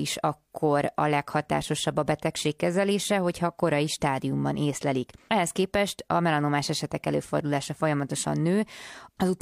is akkor a leghatásosabb a betegség kezelése, hogyha korai stádiumban észlelik. Ehhez képest a melanomás esetek előfordulása folyamatosan nő, az